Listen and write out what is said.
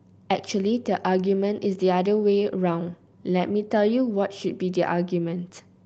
actually the argument is the other way round let me tell you what should be the argument